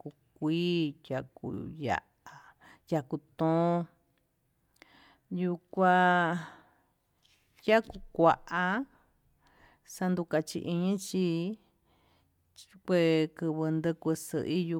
kui yaku ya'a yakuu tón, yuu kua yakuu kua xandu a'a chi iñi xhii chukue yuku nduku xui yuu